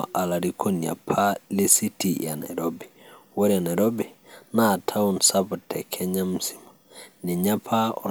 olarikoni apa le city e Nairobi . ore Nairobi naa town sapuk te Kenya musima. ninye apa